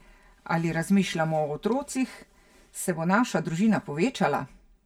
Ali razmišljamo o otrocih, se bo naša družina povečala?